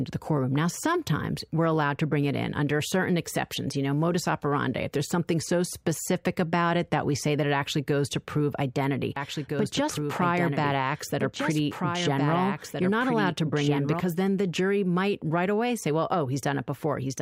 into the courtroom. Now, sometimes we're allowed to bring it in under certain exceptions, you know, modus operandi. If there's something so specific about it that we say that it actually goes to prove identity. But just prior bad acts that are pretty general, you're not allowed to bring in because then the jury might right away say, well, oh, he's done it before, he's